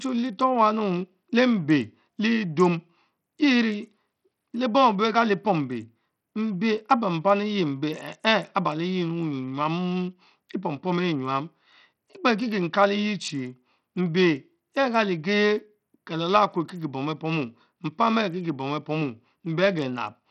echule le stor Wanunu, leh mbe le Idum yeu erie lee bom abey be kali. Pom mbe, mbe ah ban bam, ibe chh ahh, ah baneyeh le wunyu emnyam, epompom ehh enjamo mikpe kieki nkaleye chie mbe yeh galigen Kelalah aveku kie bom beh pomun, mpam beh are kie bom pomun, mbe ah-geh nab.